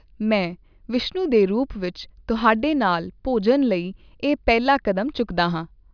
ਮੈਂ, ਵਿਸ਼ਨੂੰ ਦੇ ਰੂਪ ਵਿੱਚ, ਤੁਹਾਡੇ ਨਾਲ ਭੋਜਨ ਲਈ ਇਹ ਪਹਿਲਾ ਕਦਮ ਚੁੱਕਦਾ ਹਾਂ।